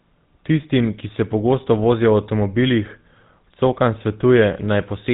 Tistim, ki se pogosto vozijo v avtomobilih, Cokan svetuje, naj